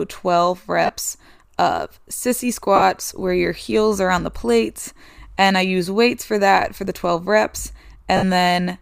12 reps of sissy squats where your heels are on the plates. And I use weights for that for the 12 reps. And then